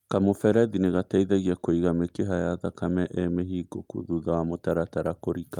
kamũberethi nĩgateithagia kũiga mĩkiha ya thakame ĩ mĩhingũkũ thutha wa mũtaratara kũrĩka